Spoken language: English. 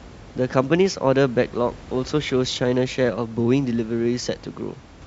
the company's order backlog also shows China's share of Boeing deliveries set to grow